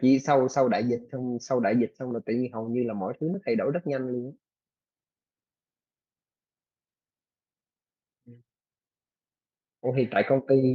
chỉ sau sau đại dịch xong sau đại dịch xong là tự nhiên hầu như là mọi thứ nó thay đổi rất nhanh luôn á. Ủa, hiện tại công ty